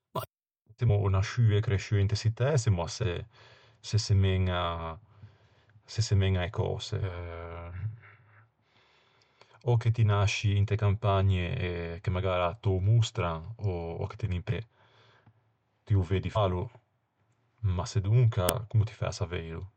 Ma e gente cresciue e nasciue inte çittæ semmo assæ se-se semeña-se semeña e cöse. Ò che ti nasci inte campagne e che t'ô mostran e che ti l'imprendi perché ti ô veddi fâlo, ma sedonca, comme ti fæ à saveilo?